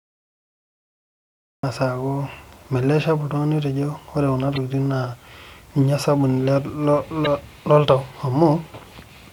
kegas aaku meeleeisho apa oltungani apa otejo ore Kuna tokitin naa niche osabuni loltau amu